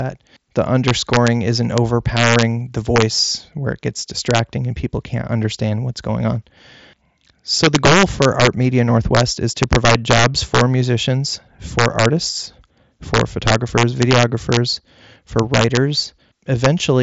that the underscoring isn't overpowering the voice where it gets distracting and people can't understand what's going on. So, the goal for Art Media Northwest is to provide jobs for musicians, for artists, for photographers, videographers, for writers. Eventually,